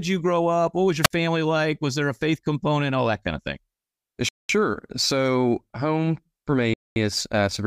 you grow up? What was your family like? Was there a faith component? All that kind of thing. Sure. So home for me is uh,